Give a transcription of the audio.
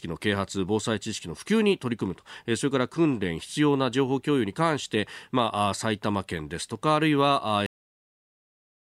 識の啓発、防災知識の普及に取り組むと、えー、それから訓練、必要な情報共有に関して、まあ、埼玉県ですとか、あるいは